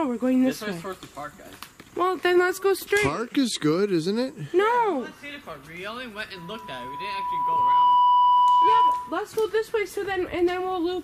We're going this, this way. This towards the park, guys. Well, then let's go straight. Park is good, isn't it? No. We only went and looked at it. We didn't actually go around. Yeah, but let's go this way. So then, and then we'll loop